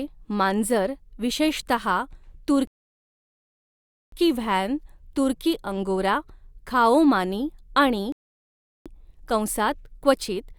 मांजर, विशेषतहा तुर्की व्हॅन, तुर्की अंगोरा, खाओ मानी आणि कंसात क्वचित